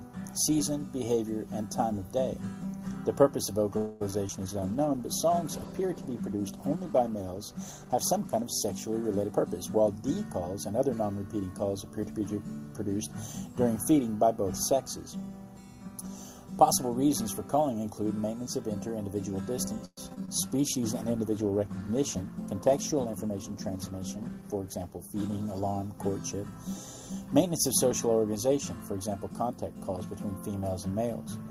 season, behavior, and time of day. The purpose of vocalization is unknown, but songs appear to be produced only by males have some kind of sexually related purpose, while D calls and other non repeating calls appear to be produced during feeding by both sexes. Possible reasons for calling include maintenance of inter individual distance, species and individual recognition, contextual information transmission, for example, feeding, alarm, courtship, maintenance of social organization, for example, contact calls between females and males,